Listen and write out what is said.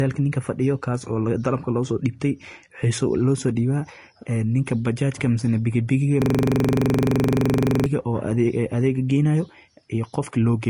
hotelka ninka fadhiya kaaso dalabka losodibtay ee xiso losodiba ee ninka bajajka misana bikibikiga biskiliga oo adeega geynayo ee qofka